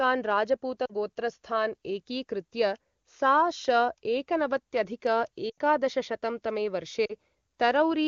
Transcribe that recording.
राजपूतगोत्रस्थान् एकीकृत्य सा.श.एकनवत्यधिक एकादशशतं तमे वर्षे